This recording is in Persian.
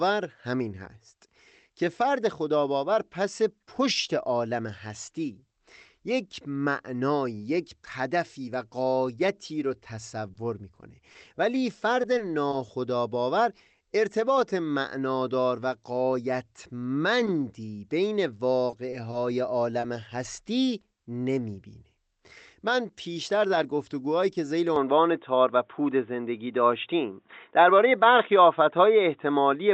همین هست که فرد خدا باور پس پشت عالم هستی یک معنای، یک هدفی و قایتی رو تصور میکنه ولی فرد ناخداباور ارتباط معنادار و قایتمندی بین واقعه های عالم هستی نمیبینه من پیشتر در گفتگوهایی که زیل عنوان تار و پود زندگی داشتیم درباره برخی آفتهای احتمالی باور